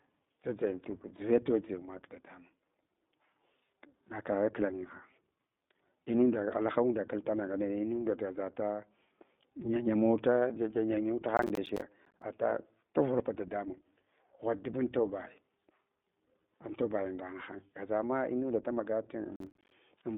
dʒadʒayin tuba dadamun dʒadʒayin tuba, dʒadʒayin tuba dʒuva todʒin mak dadamun, nakaghe klayin ghan. Inunda alaha kal tana ngane inunda daʒata. Nyanyamawata da nyanta mutaham ndeche, ata tuvurla dadamun ghwa dubu antobuyin, antobayin nda nahan gazama inunda damagat